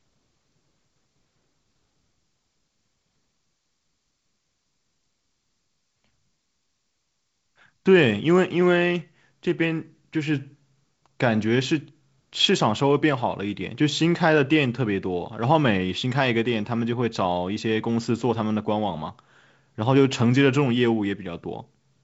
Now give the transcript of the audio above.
对，因为因为这边就是。感觉是市场稍微变好了一点，就新开的店特别多，然后每新开一个店，他们就会找一些公司做他们的官网嘛，然后就承接的这种业务也比较多。